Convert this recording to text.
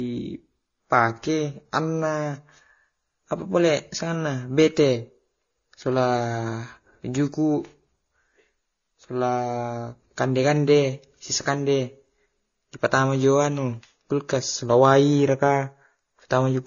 pake anna apabole anganna bete sula juku, sula setelah kande kande, sesekande, patama joano kulkas wai raka pattama di